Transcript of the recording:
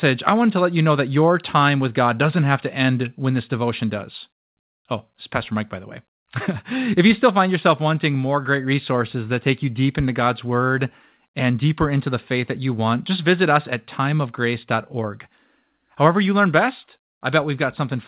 message, I wanted to let you know that your time with God doesn't have to end when this devotion does. Oh, it's Pastor Mike, by the way. if you still find yourself wanting more great resources that take you deep into God's Word and deeper into the faith that you want, just visit us at timeofgrace.org. However, you learn best, I bet we've got something